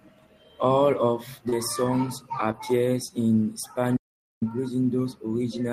All of the songs appear in Spanish, including those originally